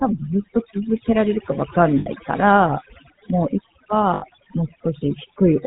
多分ずっと続けられるかわかんいからもう今はもう少し低い